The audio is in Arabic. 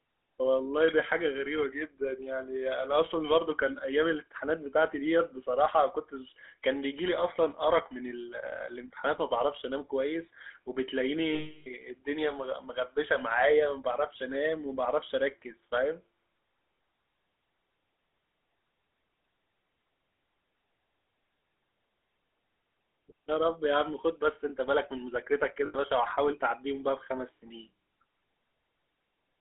والله دي حاجة غريبة جدا يعني أنا أصلا برضو كان أيام الامتحانات بتاعتي ديت بصراحة كنت كان بيجيلي أصلا أرق من ال... الامتحانات ما بعرفش أنام كويس وبتلاقيني الدنيا مغ- مغبشة معايا ما بعرفش أنام وما بعرفش أركز فاهم يا رب يا عم خد بس أنت بالك من مذاكرتك كده باشا وحاول تعديهم بقى بخمس سنين